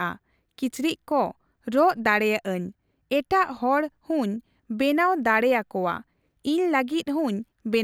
ᱠᱤᱪᱨᱤᱪ ᱠᱚ ᱨᱚᱜ ᱫᱟᱲᱮᱭᱟᱜᱼᱟᱹᱧ᱾ ᱮᱴᱟᱜ ᱦᱚᱲ ᱦᱩᱸᱧ ᱵᱮᱱᱟᱣ ᱫᱟᱲᱮᱭᱟᱠᱚᱣᱟ, ᱤᱧ ᱞᱟᱹᱜᱤᱫ ᱦᱚᱸᱧ